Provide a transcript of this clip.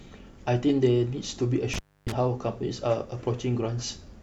I think there needs to be a how companies are approaching grants